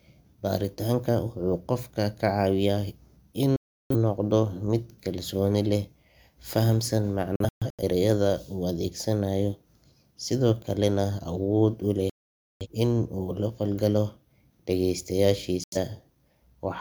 Baritaanka wuxuu qofka ka caawiyaa inuu noqdo mid kalsooni leh, fahamsan macnaha ereyada uu adeegsanayo, sidoo kalena awood u leh inuu la falgalo dhagaystayaashiisa. Waxa